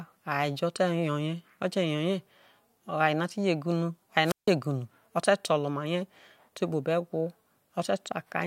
aye jo ote be yore aya a o bi whu no o te tolo omai rie ote kpobo ewho o te ta